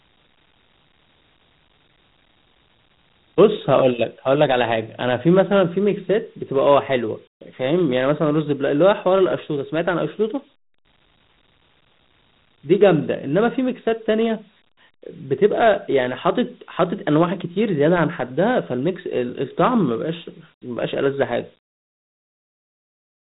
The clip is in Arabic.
بص هقول لك هقول لك على حاجه انا في مثلا في ميكسات بتبقى اه حلوه فاهم يعني مثلا رز بلا اللي هو حوار القشطوطه سمعت عن القشطوطه دي جامده انما في ميكسات تانية بتبقى يعني حاطط حاطط انواع كتير زياده عن حدها فالميكس ال- الطعم مبقاش مبقاش ألذ حاجه